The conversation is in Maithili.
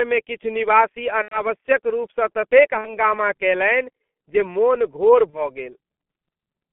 किछु निवासी अनावश्यक रूपसँ ततेक हँगामा कैलनि जे मोन घोर गेल।